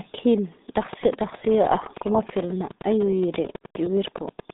Laakiin "dhaqso dhaqsiyo ah" kuma filna, ayuu yiri khabiirku.